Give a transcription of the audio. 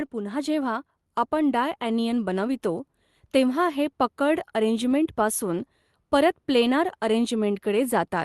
पुन्हा जेव्हा आपण डायॲनियन बनवितो तेव्हा हे पकर्ड अरेंजमेंट पासून परत प्लेनार अरेंजमेंट कडे जातात.